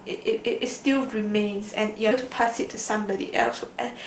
it it it it still remains and you are to pass it to somebody else